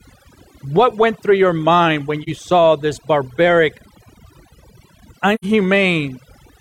what went through your mind when you saw this barbaric, inhumane